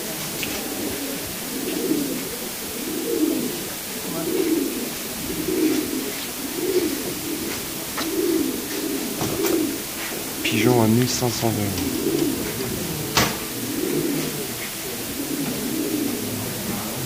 pigeon à 1500 euros.